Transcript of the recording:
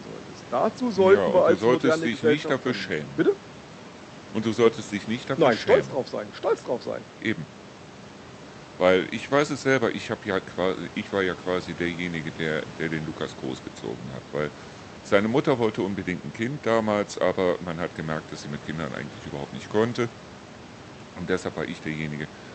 solltest. Dazu sollten ja, wir als du solltest dich nicht dafür schämen. Bitte? Und du solltest dich nicht dafür Nein, schämen. Nein, stolz drauf sein, stolz drauf sein. Eben. Weil ich weiß es selber, ich habe ja quasi, ich war ja quasi derjenige, der, der den Lukas großgezogen hat, weil seine Mutter wollte unbedingt ein Kind damals, aber man hat gemerkt, dass sie mit Kindern eigentlich überhaupt nicht konnte. Und deshalb war ich derjenige,